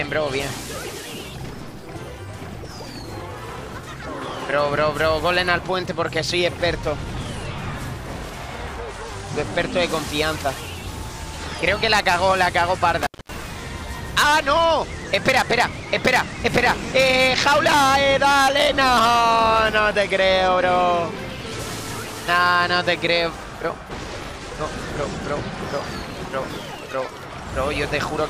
bro, bien. Bro, bro, bro, golen al puente porque soy experto. Soy experto de confianza. Creo que la cagó, la cagó parda. ¡Ah, no! Espera, espera, espera, espera. Eh, jaula, eh, dale, no, no te creo, bro. No, no te creo, bro. Bro, bro, bro, bro, bro, bro, bro, yo te juro